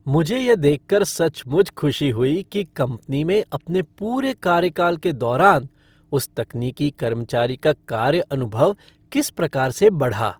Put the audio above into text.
मुझे यह देखकर सचमुच खुशी हुई कि कंपनी में अपने पूरे कार्यकाल के दौरान उस तकनीकी कर्मचारी का कार्य अनुभव किस प्रकार से बढ़ा।